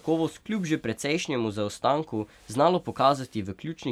kakovost kljub že precejšnjemu zaostanku znalo pokazati v ključnih